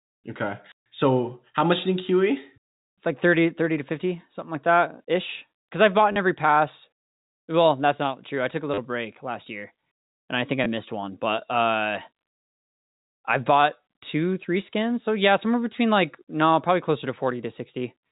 Okay. So how much in QE? It's like 30, 30 to 50, something like that ish. Because I've bought in every pass. Well, that's not true. I took a little break last year and I think I missed one, but uh, I've bought two, three skins. So yeah, somewhere between like, no, probably closer to 40 to 60.